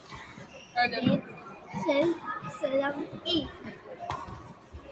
Ajde. Pet, šest, sedam i...